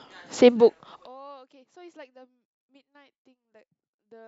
same book oh okay so is like the midnight thing that the